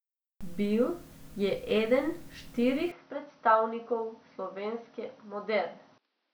Bil je eden štirih predstavnikov slovenske moderne.